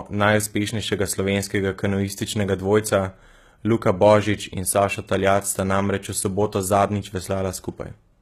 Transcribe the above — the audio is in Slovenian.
najuspešnejšega slovenskega kanuističnega dvojca, Luka Božič in Sašo Taljat sta namreč v soboto zadnjič veslala skupaj.